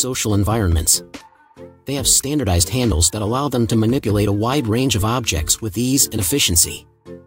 social environments. They have standardized handles that allow them to manipulate a wide range of objects with ease and efficiency.